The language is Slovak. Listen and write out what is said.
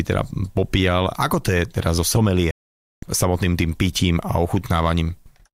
teda popíjal, ako to je teraz so someliérmi samotným tým pitím a ochutnávaním?